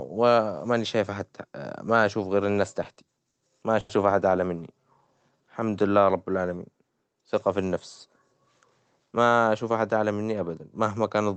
وماني شايفه حتى ما أشوف غير الناس تحتي، ما أشوف أحد أعلى مني، الحمد لله رب العالمين، ثقة في النفس، ما أشوف أحد أعلى مني أبدًا مهما كانت